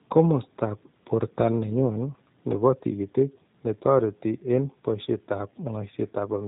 Komastab borto nenyun nebo tikitiik ne toretii en boisyeetab ng'ayseetab